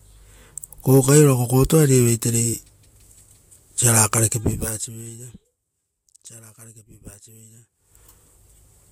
kokai ora kokotu ari evai terei siaraa karekepie paasiveira. Saraa karekepie pa siveira. Saraa karekepie pa siveira.